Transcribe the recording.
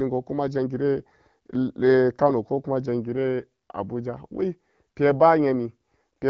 jalingo kuma jangire eh kano kokuma jangire abuja peba nyami